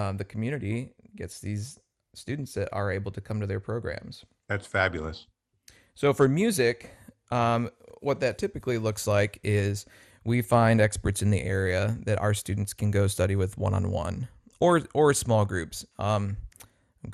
um, the community gets these students that are able to come to their programs. That's fabulous. So for music, um, what that typically looks like is we find experts in the area that our students can go study with one on one or or small groups. Um,